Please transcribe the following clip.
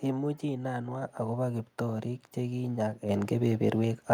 Imuchi inanwa akobo kiptorik che kinyak eng kebeberwek